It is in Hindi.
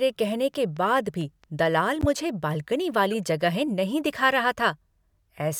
कहने के बाद भी दलाल मुझे बालकनी वाली जगहें नहीं दिखा रहा था। ऐसा